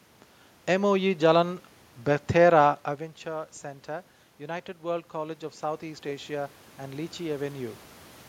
M O E Jalan Bahtera Adventure Centre United World College of South East Asia and Lichi Avenue